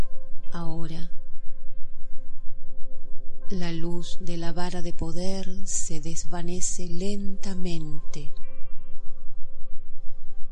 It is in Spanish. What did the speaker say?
Ahora, la luz de la vara de poder se desvanece lentamente.